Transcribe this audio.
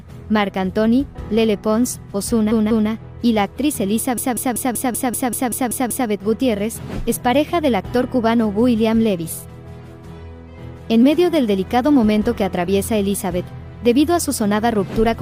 Marc Anthony, Lele Pons, Osuna y la actriz Elizabeth Gutiérrez, es pareja del actor cubano William Levis. En medio del delicado momento que atraviesa Elizabeth, debido a su sonada ruptura